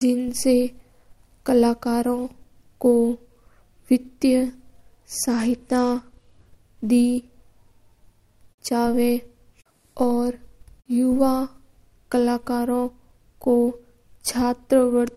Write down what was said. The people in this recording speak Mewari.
जिनु लोगा का आर्थिक सहायता। इल या करा